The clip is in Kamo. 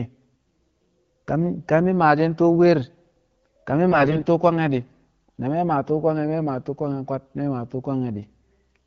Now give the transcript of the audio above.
ka mi̱ ka mi̱ maashi̱ tu̱u̱ bwi̱i̱r ka mi̱ maashi̱ tu̱u̱ kwange̱ di̱ na me̱ maa tu̱u̱ kwange̱ me̱ maa tu̱u̱ kwad me̱ maa tu̱u̱ di̱